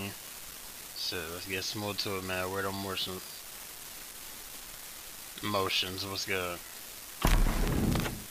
So let's get smooth to it, man. Where them more some emotions? What's good? I